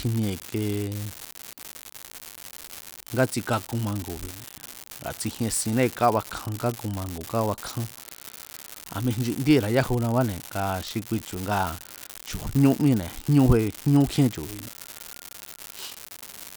kákjinie i̱kie ngátsi kakun mangu̱bi̱ne̱ a̱ tsijien sinnée̱ kábakjan kákun mangu̱ kábakján, a̱ mijnchindíéra̱a yájunabáne̱ nga xi kui chu̱ ngaa̱ chu̱ jñú míne̱ jñú kjíén chu̱bi̱,